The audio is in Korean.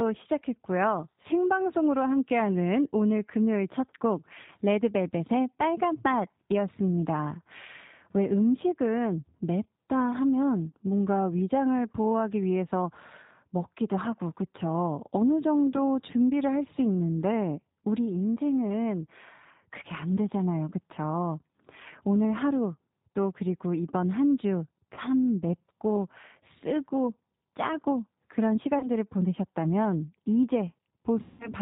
시작했고요. 생방송으로 함께하는 오늘 금요일 첫 곡 레드벨벳의 빨간 맛이었습니다. 왜 음식은 맵다 하면 뭔가 위장을 보호하기 위해서 먹기도 하고 그쵸? 어느 정도 준비를 할 수 있는데 우리 인생은 그게 안 되잖아요. 그쵸? 오늘 하루, 또 그리고 이번 한 주 참 맵고 쓰고 짜고 그런 시간들을 보내셨다면 이제 보상을